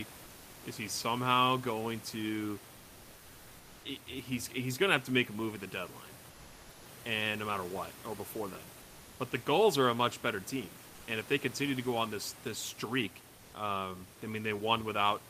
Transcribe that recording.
is he somehow going to he's he's going to have to make a move at the deadline, and no matter what or before then. But the Gulls are a much better team, and if they continue to go on this this streak, um, I mean they won without